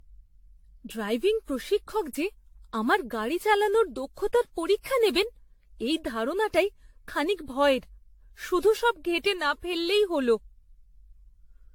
Driving প্রশিক্ষক যে আমার গাড়ি চালানোর দক্ষতার পরীক্ষা নেবেন এই ধারণাটাই খানিক ভয়ের। শুধু সব ঘেঁটে না ফেললেই হলো।